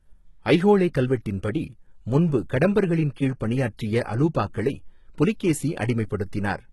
ஐஹோளே கல்வெட்டின்படி, முன்பு கடம்பர்களின் கீழ் பணியாற்றிய அலுபாக்களை புலிகேசி அடிமைப்படுத்தினார்.